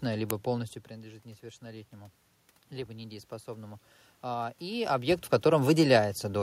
либо полностью принадлежит несовершеннолетнему, либо недееспособному, а, и объект, в котором выделяется доля,